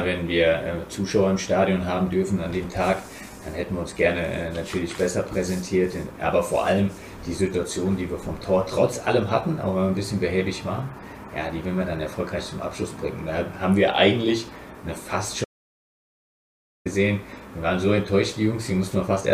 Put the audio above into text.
wenn wir äh, Zuschauer im Stadion haben dürfen an dem Tag, dann hätten wir uns gerne äh, natürlich besser präsentiert. Aber vor allem die Situation, die wir vom Tor trotz allem hatten, auch wenn wir ein bisschen behäbig waren, ja, die werden wir dann erfolgreich zum Abschluss bringen. Da haben wir eigentlich eine fast schon gesehen. Wir waren so enttäuscht, die Jungs, die mussten wir fast